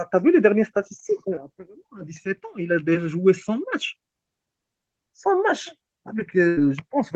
t'as vu les dernières statistiques? euh, apparemment, À 17 ans, il a déjà joué 100 matchs. cent matchs. Avec, euh, je pense,